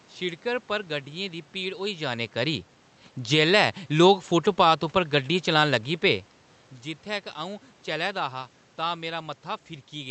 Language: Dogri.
सड़कै पर गड्डियें दी भीड़ होई जाने करी जेल्लै लोक फुटपाथ उप्पर गड्डी चलान लगी पे जित्थै क अऊं चलै दा हा तां मेरा मत्था फिरकी